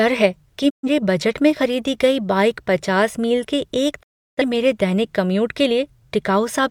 डर है कि मेरे बजट में खरीदी गई बाइक पचास मील के एक मेरे दैनिक कम्यूट के लिए टिकाऊ